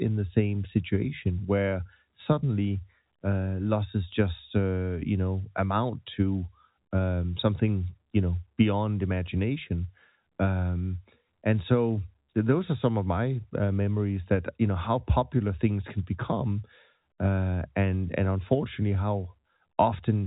in the same situation where suddenly uh, losses just uh, you know amount to um, something you know beyond imagination um, and so th- those are some of my uh, memories that you know how popular things can become uh, and and unfortunately how often